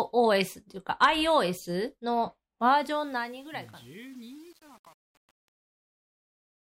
iPadOS っていうか iOS のバージョン何ぐらいかな ?12 じゃなかったかなくらいから